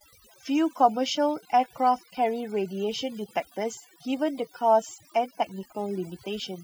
few commercial aircraft carry radiation detectors given the costs and technical limitations